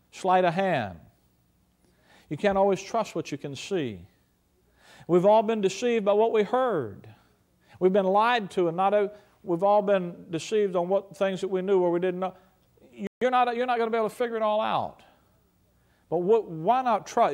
sleight of hand. You can't always trust what you can see. We've all been deceived by what we heard. We've been lied to and not, we've all been deceived on what things that we knew or we didn't know you're not, you're not going to be able to figure it all out. But what, why not trust?